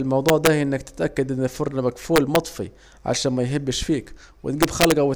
الموضوع ده انك تتاكد ان الفرن مجفول مطفي عشان ميهبش فيك وتجيب خلجة